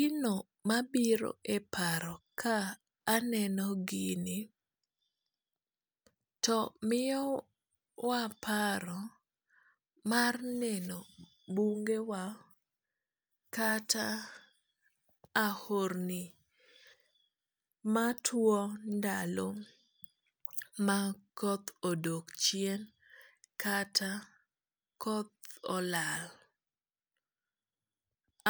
Gino mabiro e paro ka aneno gini to miyo wa paro mar neno bunge wa kata ahorni matuo ndalo ma koth odok chien kata koth olal.